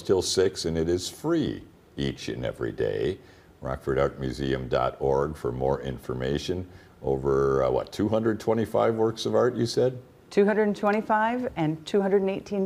till 6, and it is free each and every day. RockfordArtMuseum.org for more information. Over, uh, what, 225 works of art, you said? 225 and 218